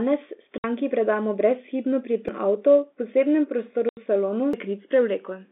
Danes stranki predamo brezhibno pripravljen avto v posebnem prostoru v salonu, prekrit s prevleko.